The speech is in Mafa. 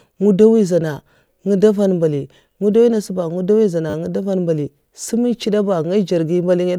nga dwo mwi zana nga dwo van mbali nga dwo mwi nasa ba, nga dwo mwi zana nga dwo nvan mbali seman ntchida ba nga dzedzar gui mbali ngaya